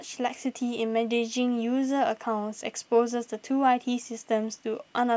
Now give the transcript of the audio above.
laxity in managing user accounts exposes the two I T systems to